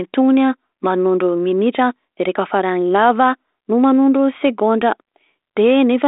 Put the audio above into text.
antonony manondro minitra, de raika faran'ny lava manondro no segondra, de nefany